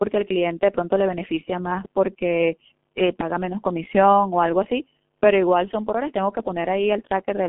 porque al cliente de pronto le beneficia más porque eh, paga menos comisión o algo así, pero igual son por horas. Tengo que poner ahí el tracker del